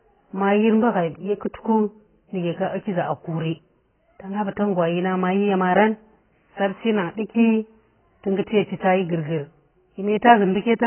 maa yir mbu ghai bu dye kutuku nu ka qaa ki za akure tanga ba tang gwa yina mayi yema ran sarehi nang duki tu nguti ye chita shi gurgur kume ta zun mbu ko te